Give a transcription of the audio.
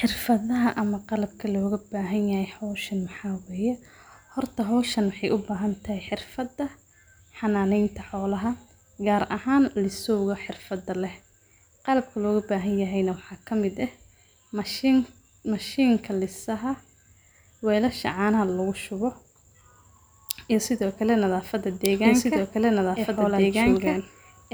Xirfad laha ama qalabka loga bahan yahay howshan maxa waye horta howshan waxay u bahan tahay xirfada xananeyta xoola gar ahan liisiwga xirfada leh, qalabka loga bahan yahay waxa kamid eh mashinka lisaha, weelasha caanaha lugu shubo iyo sidokale nadaafada deegganka ay xoolaha joogan